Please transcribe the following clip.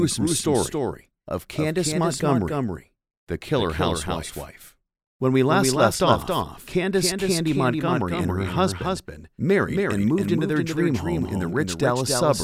gruesome story of Candace Montgomery, the killer housewife. When we last left off, Candace Candy Montgomery and her husband married and moved into their dream home in the rich Dallas